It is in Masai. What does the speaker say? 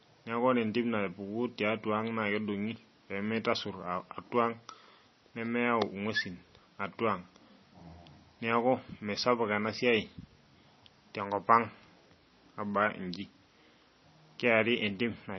neeku ore entim napuku tiatua ang naa kedung'i pemitasurr a atua ang nemeyau ing'uesin atua ang niaku misapuk enasiai tenkop aba inji keari entim